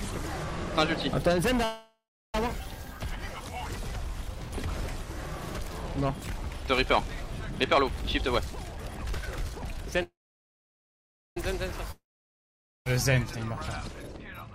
5 ulti. Ah, t'as Zen derrière Non. The Reaper. Reaper low, shift ouais. Zen, Zen, Zen, le Zen, il est mort.